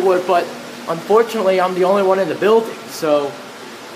but unfortunately, I'm the only one in the building, so